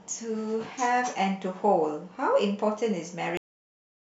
to have and to hold how important is marriage